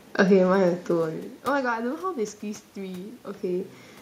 okay mine is two only oh my god I don't know how they squeeze three okay